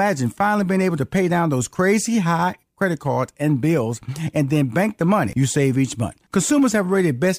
Imagine finally being able to pay down those crazy high credit cards and bills and then bank the money you save each month. Consumers have rated Best